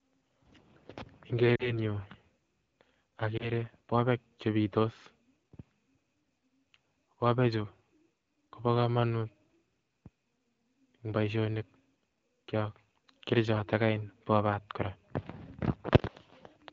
Eng kerenyun okere bobek chebitos, bobechuu kobokomonut en boishonikyok, kerichot akot bobaat kora.